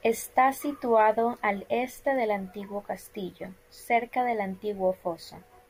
Está situado al este del antiguo castillo, cerca del antiguo foso.